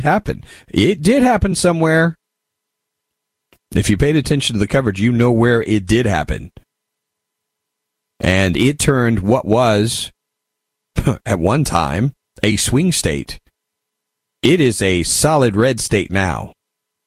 happen? It did happen somewhere. If you paid attention to the coverage, you know where it did happen. And it turned what was, at one time, a swing state. It is a solid red state now.